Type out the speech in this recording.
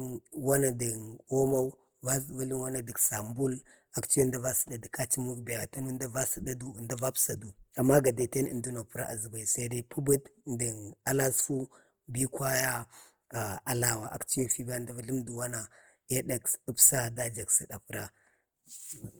wana dək omon, ʒmda va jləmə dək sambul. akchine əmda va sədadu kachimo. tanu əmda va səda du va əpsadu, amma gadeten əmdo pəra aʒubai sai pəbət də alasfu bi kwaya, ah dawo. akchiyau fi əmda va jləmu də wana yadak əpsa dajak səda pəra